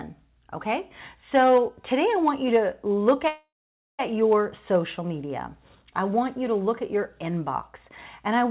Okay? So today, I want you to look at your social media. I want you to look at your inbox and I